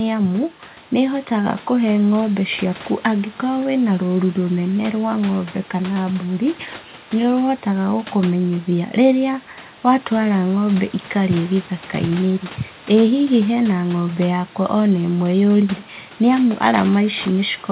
nĩamu nĩhotaga kũhe ng'ombe ciaku, angĩkorwo wĩna rũru rũnene rwa ng'ombe kana mbũri, nĩũrũhotaga gũkũmenyithia rĩrĩa watwara ng'ombe ikarĩe gĩthaka-inĩ-rĩ, ĩ hihi hena ng'ombe yakwa ona ĩmwe yũrire, nĩamu arama ici nĩcikoragwo